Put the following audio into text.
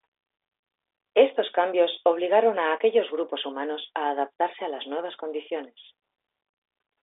Estos cambios obligaron a aquellos grupos humanos a adaptarse a las nuevas condiciones.